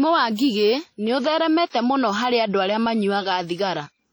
wa ngigĩ nĩ ũtheremete mũno harĩ andũ arĩa manyuaga thigara.